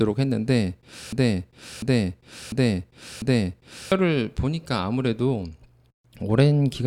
있도록 했는데 입결을 보니까 아무래도 오랜 기간